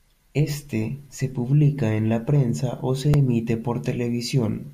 Este se publica en la prensa o se emite por televisión